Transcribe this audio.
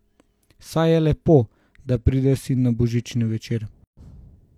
Saj je lepo, da pride sin na božični večer.